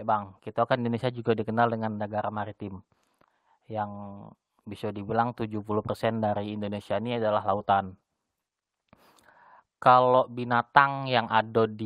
bang, kito kan indonesia jugo dikenal dengan negara maritim, yang biso dibilang tujuh puluh persen dari indonesia ni adalah lautan, kalo binatang yang ado